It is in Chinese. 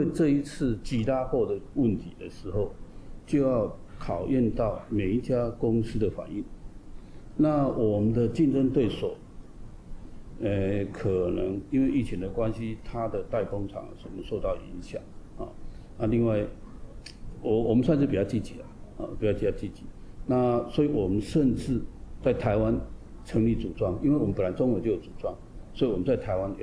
这一次积大货的问题的时候，就要考验到每一家公司的反应。那我们的竞争对手。呃，可能因为疫情的关系，它的代工厂什么受到影响啊？那另外，我我们算是比较积极的，啊，比较比较积极。那所以我们甚至在台湾成立组装，因为我们本来中国就有组装，所以我们在台湾